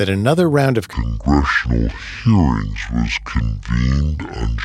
that another round of congressional hearings was convened on